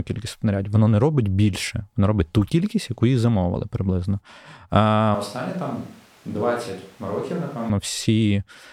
кількість снарядів. Воно не робить більше, воно робить ту кількість, яку її замовили приблизно. Е, останнє там. 20 років, напевно, всі